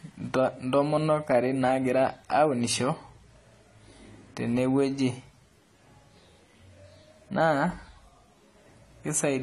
ntomonok are naagira aaunisho tenewueji naa kisaidia